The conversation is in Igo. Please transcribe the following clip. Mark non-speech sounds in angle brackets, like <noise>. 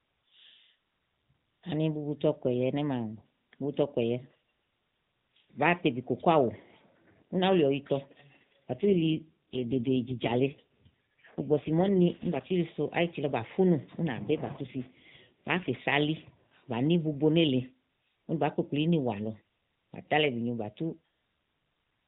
Ani bubutu ɔ̀kùɛ̀yɛ ɛnɛ́ maa, bubutu ɔ̀kùɛ̀yɛ, <noise> bàáa te bì kòklóò àwù, <noise> únàá wulì ɔyitɔ, bàtú yíli è. ɖèɖè ìjìjà lèe bɔ̀sì màa úni ni bàtu yili so áyiti lɔ bà fúnù ú nà bé bà tú si. bàáa fè se ali bà ní bubo néleè úni bàá kpokplìi ínìwà lɔ bà tálɔ̀ ìbì nyo bà tú